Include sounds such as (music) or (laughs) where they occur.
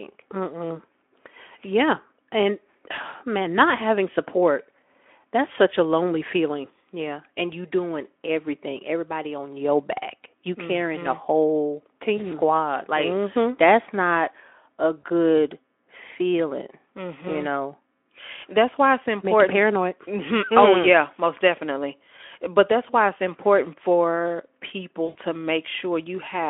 Mm-mm. Yeah, and (sighs) man, not having support that's such a lonely feeling. Yeah. And you doing everything, everybody on your back. You carrying mm-hmm. the whole team squad. Like mm-hmm. that's not a good feeling, mm-hmm. you know. That's why it's important. paranoid. (laughs) Oh hmm. yeah, most definitely. But that's why it's important for people to make sure you have